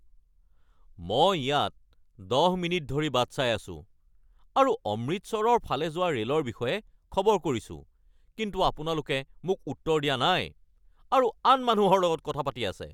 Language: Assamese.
মই ইয়াত ১০ মিনিট ধৰি বাট চাই আছো আৰু অমৃতসৰৰ ফালে যোৱা ৰে'লৰ বিষয়ে খবৰ কৰিছোঁ কিন্তু আপোনালোকে মোক উত্তৰ দিয়া নাই আৰু আন মানুহৰ লগত কথা পাতি আছে।